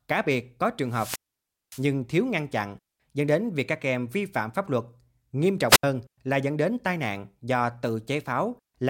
Cá biệt có trường nhưng thiếu ngăn chặn, dẫn đến việc các em vi phạm pháp luật. Nghiêm trọng hơn là dẫn đến tai nạn do tự chế pháo